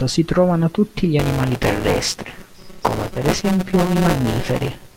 si trovano tutti gli animali terrestri, come per esempio i mammiferi.